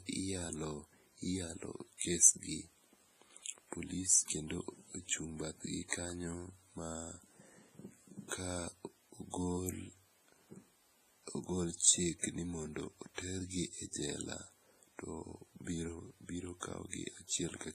iyalokes gi. police kendo ochung' bath gi kanyo ka ogol chik ni mondo oter ji e jela to obiro kawogi achiel